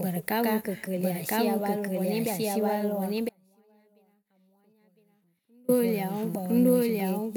gbeƒu wo kaka gbeɖeka me ŋkeke lia ashi ya v leo. Vɔa ne enyi be ashi va le woa, Ŋɖo lia wo gba wɔna shigbe